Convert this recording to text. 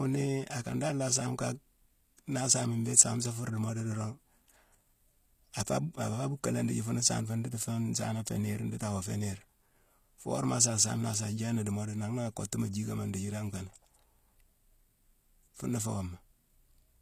ni akane dan laa saame ka-na saame mbéé same sa fur di modo dorong, a fa bhuu ka lé ndithi fune nsaane fune nditi fune nsaane nditi fune nsaana féé niirma, nditi awa fé niir. Foo worama a sa saame ni a saa jééni di modo, nangh na akottu mu jickama ndijiranfé ni. Funa féé woma.